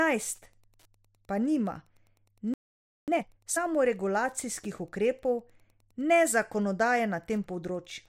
Enajst pa nima ne samoregulacijskih ukrepov ne zakonodaje na tem področju.